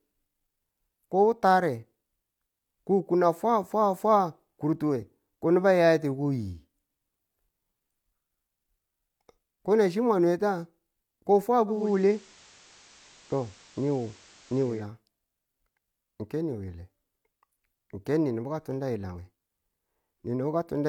ko wu tare a kun a fwa a fwa a fwa a kurtuwe ko nubu a yayate ko wi ko nan chi mwa nwewetu ng? ko a fwa ko wule to niwu ni wile nga? ng ke ni wile nge ni nubu ka tunda a yilange nino nibu ka tunda